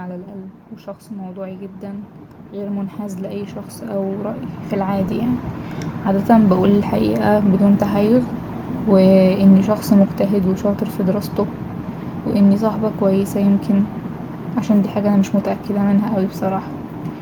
على القلب و شخص موضوعي جدا غير منحاز لأي شخص أو رأي في العادي يعني عادة بقول الحقيقة بدون تحيز و إني شخص مجتهد وشاطر في دراسته وإني صاحبة كويسة يمكن عشان دي حاجة أنا مش متأكدة منها أوي بصراحة